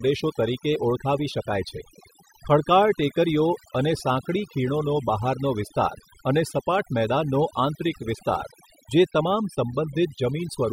પ્રદેશો તરીકે ઓળખાવી શકાય છેઃ ખડકાળ ટેકરીઓ અને સાંકડી ખીણોનો બહારનો વિસ્તાર અને સપાટ મેદાનનો આંતરિક વિસ્તાર, જે તમામ સંબંધિત જમીનસ્વરૂપો